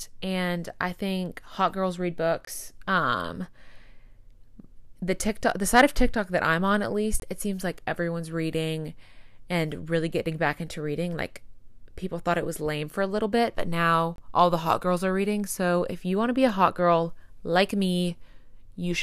And I think hot girls read books. Um, the TikTok, the side of TikTok that I'm on, at least, it seems like everyone's reading and really getting back into reading. Like people thought it was lame for a little bit, but now all the hot girls are reading. So if you want to be a hot girl like me, you